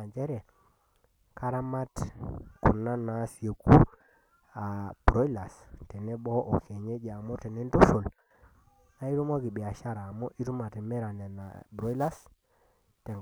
nchere, naa karamat kuna naasieku aa broilers tenebo o kienyejji amu tenintushul, naa itumoki biashara amu itumoki atimira nena broilers